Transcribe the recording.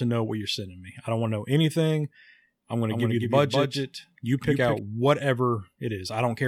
to know what you're sending me. I don't want to know anything. I'm going to give you the budget. You pick out whatever it is. I don't care